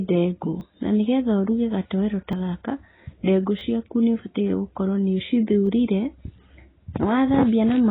ndengu nĩguo ĩruge gatoero ta gaka, ndengu caku nĩ ubatii gũkorwo nĩ ũcithurire, wathambia na maĩ